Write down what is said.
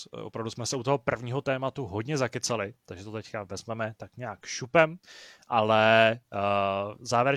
eh, opravdu jsme se u toho prvního tématu hodně zakecali, takže to teďka vezmeme tak nějak šupem, ale uh, závěrečné